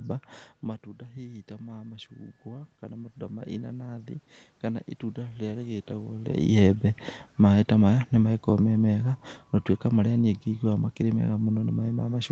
Matunda hihi ta, ma macungwa, kana matunda ma inanathi kana itunda rĩrĩa rĩgĩtagwo rĩa iembe. Maĩ ta maya nĩ magĩkoragwo memega ona gũtuĩka marĩa niĩ ngĩiguaga makĩrĩ mega nĩ maĩ ma